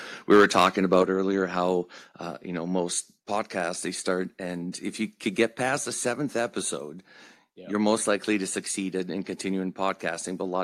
We were talking about earlier how, uh, you know, most podcasts, they start, and if you could get past the seventh episode, yeah. you're most likely to succeed in, in continuing podcasting. But a lot